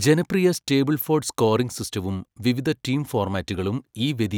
ജനപ്രിയ Stableford scoring സിസ്റ്റവും വിവിധ ടീം ഫോർമാറ്റുകളും ഈ